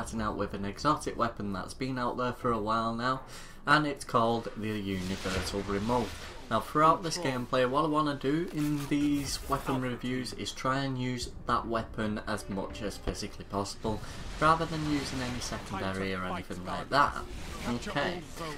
out with an exotic weapon that's been out there for a while now and it's called the Universal Remote. Now throughout this gameplay what I want to do in these weapon reviews is try and use that weapon as much as physically possible rather than using any secondary or anything like that. Okay,